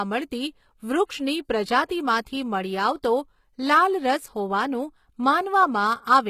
મળતી વૃક્ષની પ્રજાતિમાંથી મળી આવતો લાલ રસ હોવાનું માનવામાં આવે